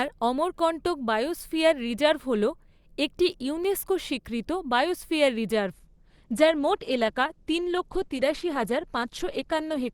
Amarkantak biosphere reserve হল একটি UNESCO স্বীকৃত বায়োস্ফিয়ার রিজার্ভ, যার মোট এলাকা তিন লক্ষ তিরাশি হাজার পাঁচশো একান্ন